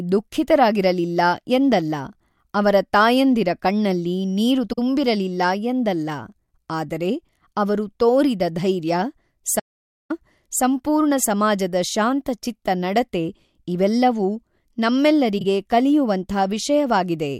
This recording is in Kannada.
ದುಖಿಃತರಾಗಿರಲಿಲ್ಲ ಎಂದಲ್ಲ, ಅವರ ತಾಯಂದಿರ ಕಣ್ಣಲ್ಲಿ ನೀರು ತುಂಬಿರಲಿಲ್ಲ ಎಂದಲ್ಲ, ಆದರೆ ಅವರು ತೋರಿದ ದೈರ್ಯ, ಸಂಪೂರ್ಣ ಸಮಾಜದ ಶಾಂತಚಿತ್ತ ನಡತೆ ಇದೆಲ್ಲವೂ ನಮ್ಮೆಲ್ಲರಿಗೆ ಕಲಿಯುವಂಥ ವಿಷಯವಾಗಿದೆ.